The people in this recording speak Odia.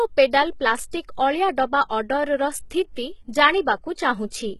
ପେଡାଲ୍ ପ୍ଲାଷ୍ଟିକ୍ ଅଳିଆ ଡବା ଅର୍ଡ଼ରର ସ୍ଥିତି ଜାଣିବାକୁ ଚାହୁଁଛି